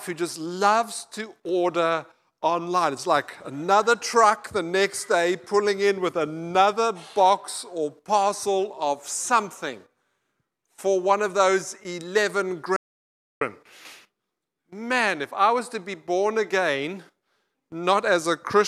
who just loves to order online. It's like another truck the next day pulling in with another box or parcel of something for one of those 11 grandchildren man, if I was to be born again, not as a Christian,